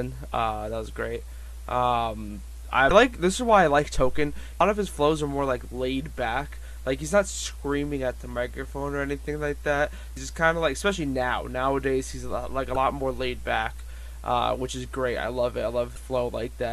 Uh, that was great. Um, I'm like this is why I like Token. lot of his flows are more like laid back. Like he's not screaming at the microphone or anything like that. He's just kind of like, especially now nowadays, he's like a lot more laid back uh, which is great. I love it. I love flow like that.